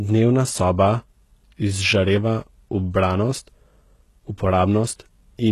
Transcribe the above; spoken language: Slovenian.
Dnevna soba izžareva ubranost, uporabnost